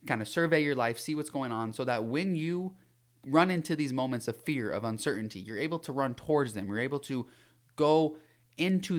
kind of survey your life, see what's going on, so that when you run into these moments of fear, of uncertainty, you're able to run towards them, you're able to go into